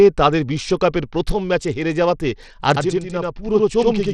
তাদের বিশ্বকাপের প্রথম ম্যাচ হেরে যাওয়াতে আর্জেন্টিনা পুরো চমকে